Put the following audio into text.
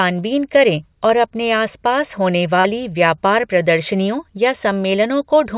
छानबीन करें और अपने आसपास होने वाली व्यापार प्रदर्शनियों या सम्मेलनों को